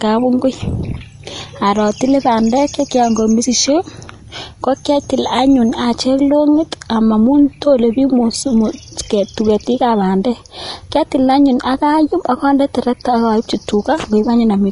kabingui aro atile bandek chekiyaen Koi mesishek kokiatil anyun acheng longit amun tore bik ketik ab bandek kiatil anyun akayum Akande terekta akaib tuga koib anyu